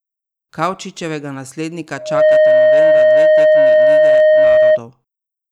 Kavčičevega naslednika čakata novembra dve tekmi lige narodov.